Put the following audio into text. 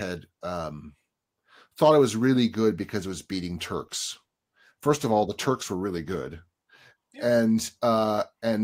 had um, thought it was really good because it was beating Turks. First of all, the Turks were really good. And uh, and